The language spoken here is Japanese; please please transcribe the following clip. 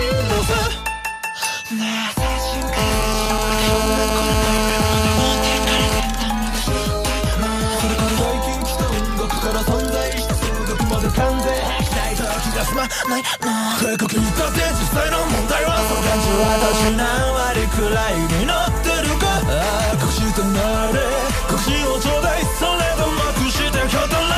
ないな手こきだぜ実際の問題はその感じ私何割くらいになってるかああ隠してなれ隠しをちょうだいそれとまくして語ら